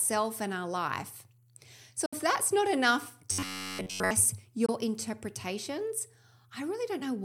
ourselves and our life. So, if that's not enough to have you address your interpretations, I really don't know